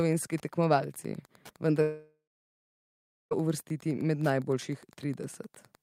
slovenski tekmovalci, vendar uvrstiti med najboljših trideset.